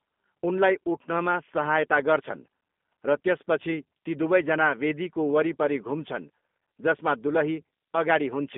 उनलाई उठ्नमा सहायता गर्छन् र त्यसपछि ती दुवैजना वेदीको वरिपरि घुम्छन्, जसमा दुलही अगाडि हुन्छिन्।